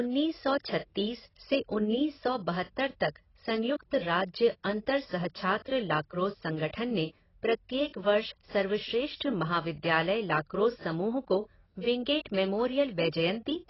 उन्नीस सौ छत्तीस से उन्नीस सौ बहत्तर तक संयुक्त राज्य अंतर सहछात्र लाक्रोस संगठन ने प्रत्येक वर्ष सर्वश्रेष्ठ महाविद्यालय लाक्रोस समूह को विंगेट मेमोरियल वैजयंती